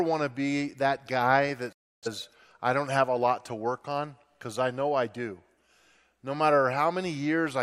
want to be that guy that says, I don't have a lot to work on, because I know I do. No matter how many years I